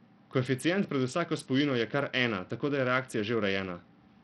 Koeficient pred vsako spojino je kar ena, tako da je reakcija že urejena.